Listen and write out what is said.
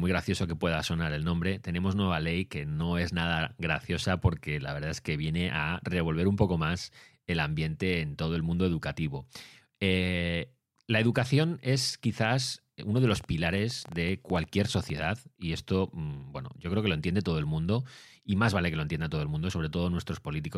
muy gracioso que pueda sonar el nombre, tenemos nueva ley que no es nada graciosa porque la verdad es que viene a revolver un poco más el ambiente en todo el mundo educativo. Eh, la educación es quizás uno de los pilares de cualquier sociedad y esto, mm, bueno, yo creo que lo entiende todo el mundo y más vale que lo entienda todo el mundo, sobre todo nuestros políticos,